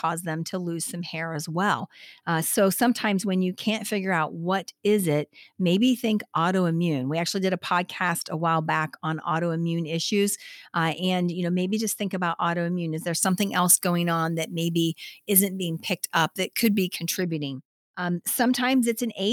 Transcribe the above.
cause them to lose some hair as well uh, so sometimes when you can't figure out what is it maybe think autoimmune we actually did a podcast a while back on autoimmune issues uh, and you know maybe just think about autoimmune is there something else going on that maybe isn't being picked up that could be contributing um, sometimes it's an